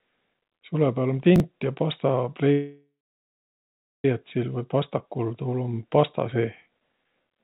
Sulõpääl um tint ja pastapleiätsil vai pastakul, tuul um pasta seeh.